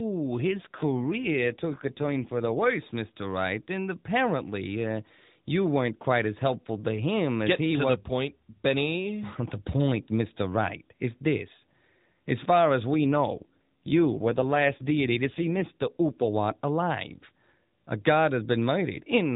Ooh, his career took a turn for the worse, Mr. Wright, and apparently uh, you weren't quite as helpful to him as Get he was. Get to the point, Benny. the point, Mr. Wright, is this. As far as we know, you were the last deity to see Mr. Upawat alive. A god has been murdered in